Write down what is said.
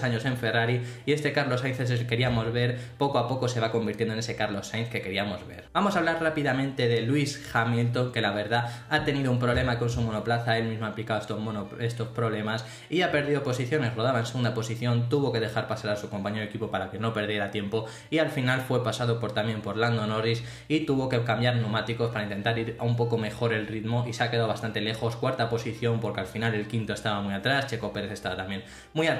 años en Ferrari y este Carlos Sainz es el que queríamos ver, poco a poco se va convirtiendo en ese Carlos Sainz que queríamos ver. Vamos a hablar rápidamente de Luis Hamilton, que la verdad ha tenido un problema con su monoplaza, él mismo ha aplicado estos, estos problemas y ha perdido posiciones, rodaba en segunda posición, tuvo que dejar pasar a su compañero de equipo para que no perdiera tiempo y al final fue pasado por, también por Lando Norris y tuvo que cambiar neumáticos para intentar ir a un poco mejor el ritmo y se ha quedado bastante lejos, cuarta posición porque al final el quinto estaba muy atrás, Checo Pérez estaba también muy